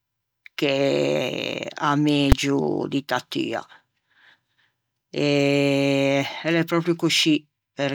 che a megio dittatua e l'é pròpio coscì